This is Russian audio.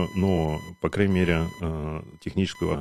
но, по крайней мере, техническую